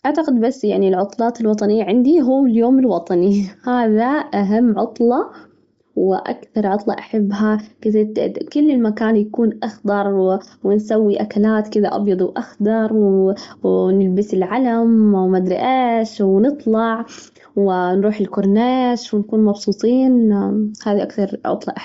أعتقد بس يعني العطلات الوطنية عندي هو اليوم الوطني، هذا أهم عطلة وأكتر عطلة أحبها، كل المكان يكون أخضر، ونسوي أكلات كذا أبيض وأخضر، ونلبس العلم وما مدري إيش، ونطلع ،ونروح الكورنيش ونكون مبسوطين، هذي أكتر عطلة